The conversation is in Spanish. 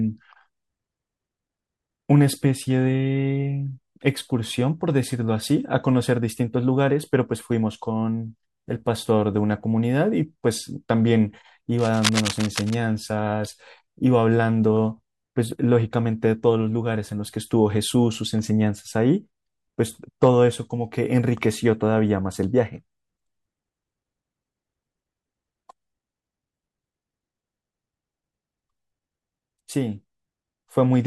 una especie de excursión, por decirlo así, a conocer distintos lugares, pero pues fuimos con el pastor de una comunidad y pues también iba dándonos enseñanzas, iba hablando, pues lógicamente de todos los lugares en los que estuvo Jesús, sus enseñanzas ahí, pues todo eso como que enriqueció todavía más el viaje. Sí, fue muy